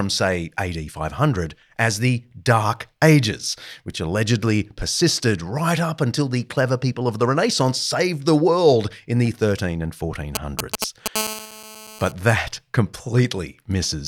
from, say, AD 500 as the Dark Ages, which allegedly persisted right up until the clever people of the Renaissance saved the world in the 13 and 1400s. But that completely misses